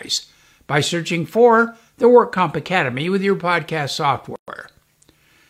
by searching for the WorkComp Academy with your podcast software.